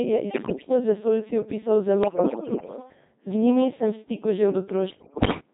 je izkušnjo z vesoljci opisal zelo nazorno: ''Z njimi sem v stiku že od otroštva.